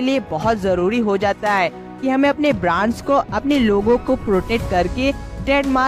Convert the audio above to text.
लिए बहुत जरूरी हो जाता है कि हमें अपने ब्रांड्स को अपने लोगों को प्रोटेक्ट करके ट्रेडमार्क